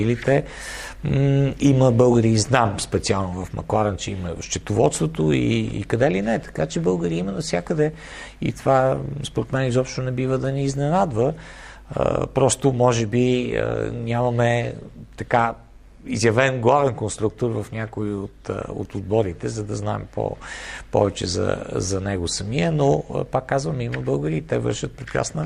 Има българи, знам специално в Макларан, че има в счетоводството и, и къде ли не. Така че българи има навсякъде и това според мен изобщо не бива да ни изненадва. Просто, може би, нямаме така изявен главен конструктор в някой от, от отборите, за да знаем по, повече за, за него самия, но пак казвам, има българи и те вършат прекрасна